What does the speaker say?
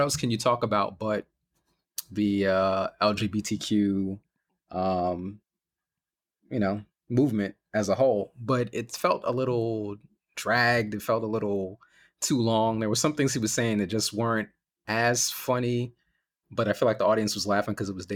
else can you talk about but the uh, LGBTQ um, you know movement as a whole but it felt a little dragged it felt a little too long there were some things he was saying that just weren't as funny but I feel like the audience was laughing because it was Dave